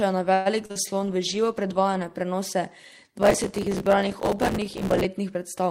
na velik zaslon v živo predvajane prenose dvajsetih izbranih opernih in baletnih predstav.